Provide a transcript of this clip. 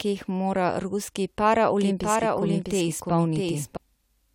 ki jih mora ruski paraolimpijski komite izpolniti.